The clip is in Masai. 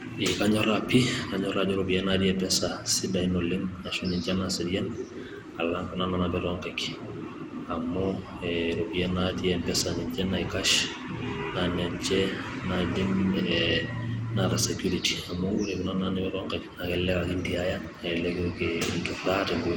Ee kanyorra pi' kanyorra ajo iropiyiani natii Mpsa esidan ashu ninche naaserian alang' Nena naanapi too Nkaik, amu iropiyiani natii Mpsa ninche naikas ee naa ninche naata security amu ore Kuna naanapi tonkaik nelelek ake entiaya inturraa tenkoitoi,